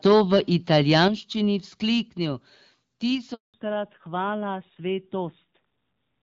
v italijanščini vzkliknil: 'Tisočkrat hvala svetost!